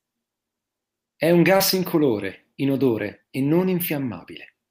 È un gas incolore, inodore e non infiammabile.